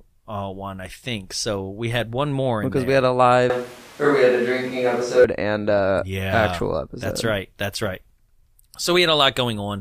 uh, one, I think. So we had one more in because we had a live or we had a drinking episode and a uh, Yeah. actual episode. That's right. That's right. So we had a lot going on